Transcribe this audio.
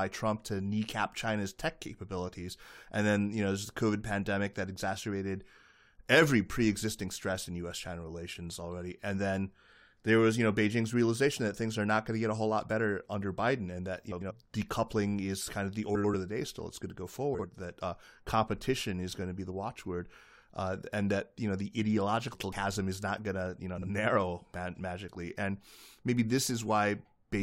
Trump to kneecap China's tech capabilities, and then you know there's the COVID pandemic that exacerbated every pre-existing stress in U.S.-China relations already, and then there was you know Beijing's realization that things are not going to get a whole lot better under Biden, and that you know decoupling is kind of the order of the day. Still, it's going to go forward. That uh, competition is going to be the watchword uh, and that you know the ideological chasm is not gonna you know narrow ma- magically. And maybe this is why